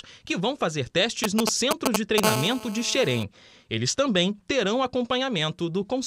que vão fazer testes no Centro de Treinamento de Xerém. Eles também terão acompanhamento do